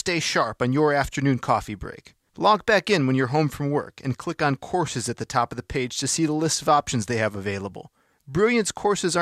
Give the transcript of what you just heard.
stay sharp on your afternoon coffee break. Log back in when you're home from work and click on courses at the top of the page to see the list of options they have available. Brilliant's courses